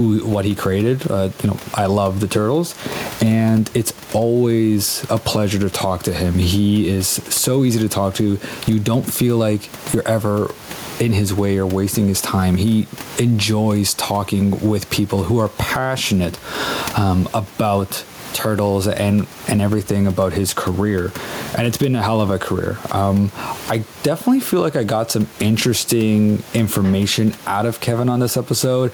who what he created. Uh, you know, I love the Turtles, and it's always a pleasure to talk to him. He is so easy to talk to. You don't feel like you're ever in his way or wasting his time. He enjoys talking with people who are passionate um, about turtles and and everything about his career and it's been a hell of a career. Um, I definitely feel like I got some interesting information out of Kevin on this episode,